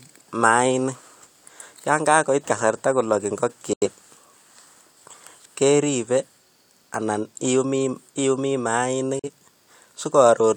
mainik, yoon kakoit kasarta kolok ing'okiet keribe anan iumii mainik sikoron